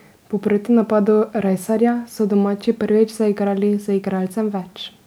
Po protinapadu Rajsarja so domači prvič zaigrali z igralcem več.